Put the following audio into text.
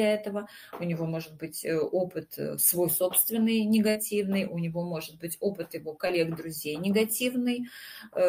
для этого. У него может быть э, опыт э, свой собственный негативный, у него может быть опыт его коллег, друзей негативный. Э,